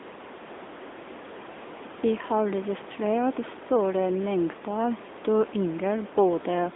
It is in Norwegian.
- Vi har registrert store mengder død yngel, både